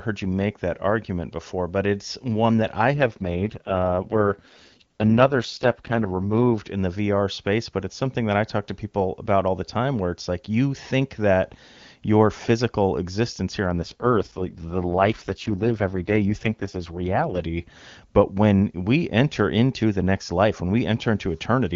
heard you make that argument before, but it's one that I have made. Uh, where another step kind of removed in the VR space, but it's something that I talk to people about all the time where it's like you think that your physical existence here on this earth, like the life that you live every day, you think this is reality, but when we enter into the next life, when we enter into eternity,